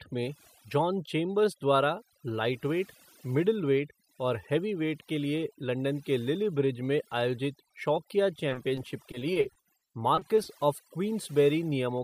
में, John Chambers द्वारा lightweight, middleweight और हैवीवेट के लिए लंदन के लिल्ली ब्रिज में आयोजित शौकिया चैंपियनशिप के लिए मार्क्वेस ऑफ़ क्वींसबेरी नियमों